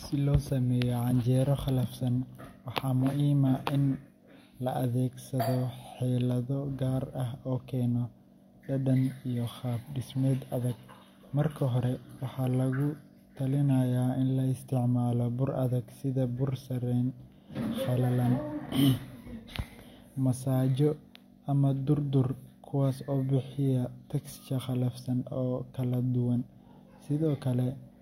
Si loo sameeyo canjeero qalafsan, waxaa muhiim ah in la adeegsado xeelado gaar ah oo keena dhadhan iyo qaab-dhismeed adag. Marka hore, waxaa lagu talinayaa in la isticmaalo bur adag sida bur sarreen qallalan, masago ama durdur, kuwaas oo bixiya texture qalafsan oo kala duwan. Sidoo kale,